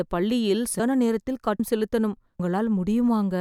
பள்ளியில் சரியான நேரத்தில் கட்டணம் செலுத்தனும். உங்களால முடியுமாங்க